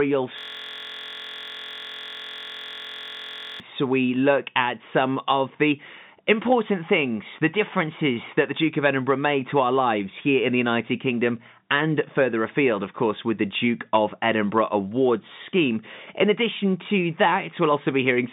as we look at some of the Important things, the differences that the Duke of Edinburgh made to our lives here in the United Kingdom and further afield, of course, with the Duke of Edinburgh Awards scheme. In addition to that, we'll also be hearing